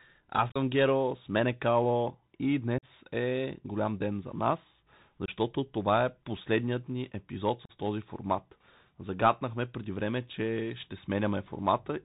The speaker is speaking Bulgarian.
Аз съм Геро, с мен е Кало и днес е голям ден за нас, защото това е последният ни епизод с този формат. Загатнахме преди време, че ще сменяме формата